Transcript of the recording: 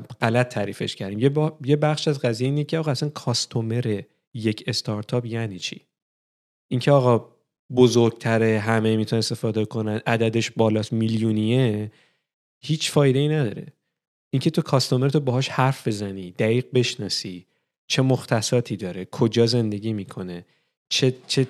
غلط تعریفش کردیم یه, یه بخش از قضیه اینه که آقا اصلا کاستومر یک استارتاپ یعنی چی اینکه آقا بزرگتره همه میتونن استفاده کنن عددش بالاست میلیونیه هیچ فایده ای نداره اینکه تو کاستومر تو باهاش حرف بزنی دقیق بشناسی چه مختصاتی داره کجا زندگی میکنه چه, چه,